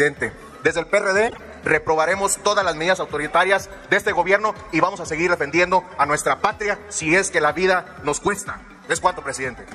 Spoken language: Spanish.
presidente. Desde el PRD reprobaremos todas las medidas autoritarias de este gobierno y vamos a seguir defendiendo a nuestra patria si es que la vida nos cuesta. Es cuánto, presidente.